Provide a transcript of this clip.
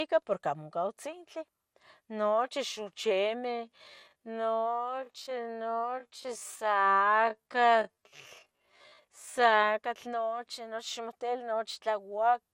tlica? porque amo cah gatzintli. Nochi xochimieh, nochi, nochi sacatl, sacatl nochi ixmotili nochi tlahuaqui.